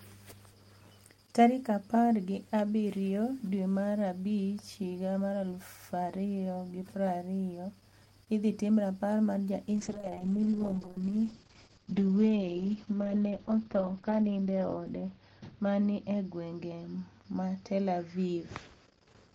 Tarik apar gi abiryo dwe mar abich higa 2020 idhi tim rapar mar ja israel miluonigo nii Du Wei ma ni e otho kaniinido eode manii egwenige ma tel- aviv.